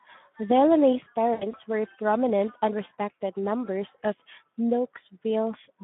Delaney's parents were prominent and respected members of Knoxville's